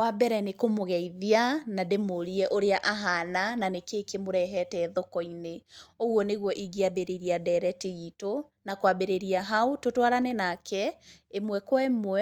Wa mbere nĩ kũmũgeithia, na ndĩmũrie ũrĩa ahana, na nĩ kĩ kĩmũrehete thoko-inĩ. Ũguo nĩguo ingĩambĩrĩria ndereti itũ, na kwambĩrĩria hau tũtwarane nake ĩmwe kwa ĩmwe